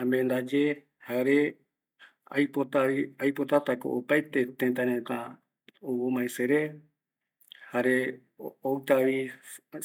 amendaye, jarevi aipotatako opaete tëtäreta ou omae sere, jare outavi